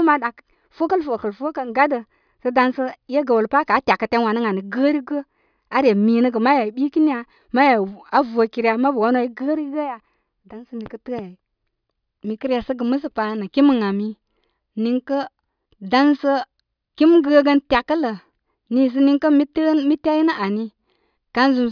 ma doakə, fōkə'lə'k fōkə'lə'k fō kən gadə sə dan sə e gəwlə pa' kə' aa tyakətyan wanən ani gə'rigə' aa re mi nə gə may ai boikini ya, may ai aa jokirə ya, mabu wanu ai i gərigə ya dan sə mikə tə'ə' ai mi kə' re sə gə musa pa nə' kima ə ami ninkə' dansə, kim gəgən tyakəto niisə niŋkə an mi tyinə ani. Kan zum